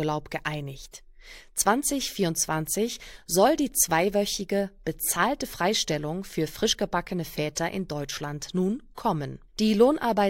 geeinigt. 2024 soll die zweiwöchige bezahlte Freistellung für frischgebackene Väter in Deutschland nun kommen. Die lohnarbeitsfreie